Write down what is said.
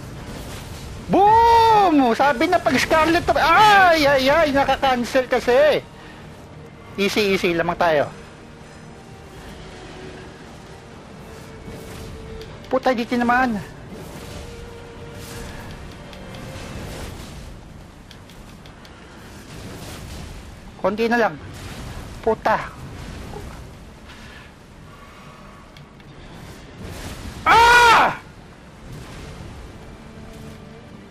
Boom! Sabi na pag Scarlet Ratch, ay, ay, ay, nakakancel kasi. Easy, easy, lamang tayo. Puta, dito naman. Konti na lang. Puta.